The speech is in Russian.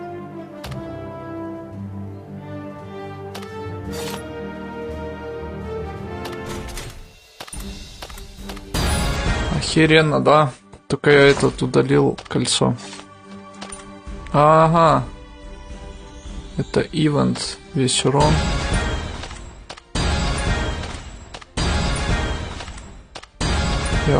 you Охеренно, да? Только я этот удалил кольцо. Ага. Это ивент. Весь урон. Я